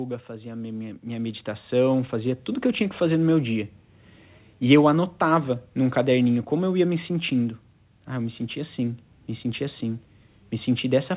fazia minha, meditação, fazia tudo que eu tinha que fazer no meu dia. E eu anotava num caderninho como eu ia me sentindo. Ah, eu me senti assim, me senti assim, me senti dessa